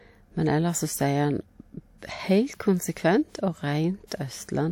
Men ellers så sier han b heilt konsekvent og reint østlandsk.